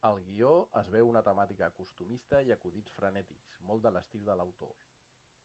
Al guió, es veu una temàtica costumista i acudits frenètics, molt de l'estil de l'autor.